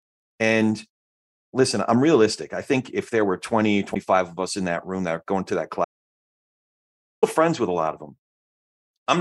And listen, I'm realistic. I think if there were 20, 25 of us in that room that are going to that class, friends with a lot of them. I'm